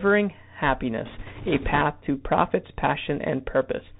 Happiness A Path to Profits, Passion, and Purpose.